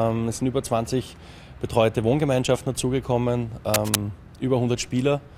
Ähm, es sind über 20 betreute Wohngemeinschaften dazugekommen, ähm, über 100 Spieler